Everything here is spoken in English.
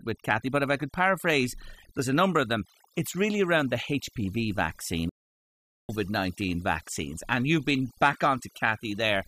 with Kathy. But if I could paraphrase, there's a number of them. It's really around the HPV vaccine COVID 19 vaccines. And you've been back on to Kathy there.